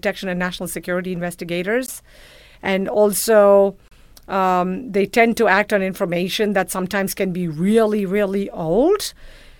detection and national security investigators. And also, um, they tend to act on information that sometimes can be really, really old.